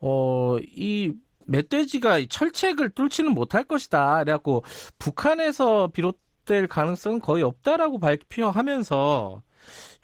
어 이 멧돼지가 철책을 뚫지는 못할 것이다. 그래갖고 북한에서 비롯될 가능성은 거의 없다라고 발표하면서